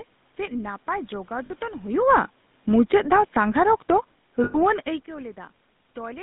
ᱪᱮᱫ ᱱᱟᱯᱟᱭ ᱡᱚᱜᱟᱣ ᱡᱚᱛᱚᱱ ᱦᱩᱭᱩᱜᱼᱟ? ᱢᱩᱪᱟᱹᱫ ᱫᱷᱟᱣ ᱥᱟᱸᱜᱷᱟᱨ ᱚᱠᱛᱚ ᱨᱩᱣᱟᱹᱧ ᱟᱹᱭᱠᱟᱹᱣ ᱞᱮᱫᱟ ᱾ ᱴᱚᱭᱞᱮᱴ